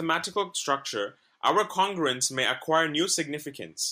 mathematical structure, our congruence may acquire new significance.